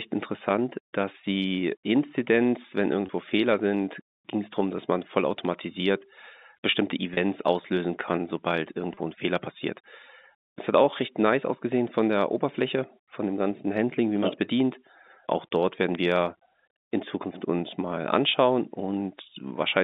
recht interessant, dass sie Incidents, wenn irgendwo Fehler sind, ging es darum, dass man vollautomatisiert bestimmte Events auslösen kann, sobald irgendwo ein Fehler passiert. Es hat auch recht nice ausgesehen von der Oberfläche, von dem ganzen Handling, wie man es ja. bedient. Auch dort werden wir in Zukunft uns mal anschauen und wahrscheinlich